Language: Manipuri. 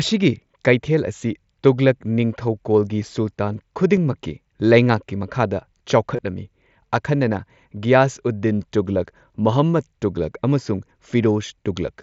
ꯃꯁꯤꯒꯤ ꯀꯩꯊꯦꯜ ꯑꯁꯤ ꯇꯨꯘꯂꯛ ꯅꯤꯡꯊꯧꯀꯣꯜꯒꯤ ꯁꯨꯜꯇꯥꯟ ꯈꯨꯗꯤꯡꯃꯛꯀꯤ ꯂꯩꯉꯥꯛꯀꯤ ꯃꯈꯥꯗ ꯆꯥꯎꯈꯠꯂꯝꯃꯤ, ꯑꯈꯟꯅꯅ ꯘꯤꯌꯥꯁ ꯎꯗ ꯗꯤꯟ ꯇꯨꯘꯂꯛ, ꯃꯨꯍꯝꯃꯗ ꯇꯨꯘꯂꯛ ꯑꯃꯁꯨꯡ ꯐꯤꯔꯣꯖ ꯇꯨꯘꯂꯛ꯫